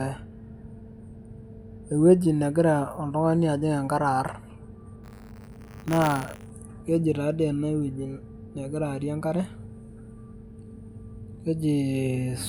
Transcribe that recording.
ewueji negira oltung'ani ajing' enkare aarr, naa keji taadoi enewueji negira aarie enkare, keji